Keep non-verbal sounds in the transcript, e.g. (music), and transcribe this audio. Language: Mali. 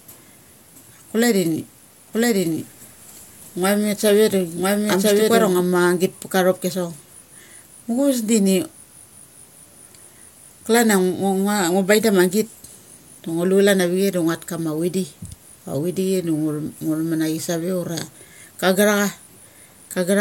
Kule deni ngua met save da bes tu kuar a ngua mu amagit pe maka thopki as so chong. Muchus dini klan a ngu, ngua baig da ma git dungu lu chalan avika da nguat kama vidi (unintelligible) a chi di chi da ngu tham ngu tham mun a chi save ura kagthacha, kagthacha